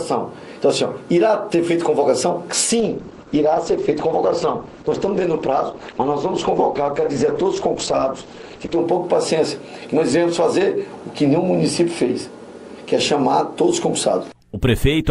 Então, assim, ó, irá ter feito convocação? Sim, irá ser feita convocação. Nós estamos dentro do prazo, mas nós vamos convocar, eu quero dizer a todos os concursados que tenham um pouco de paciência, que nós iremos fazer o que nenhum município fez, que é chamar todos os concursados. O prefeito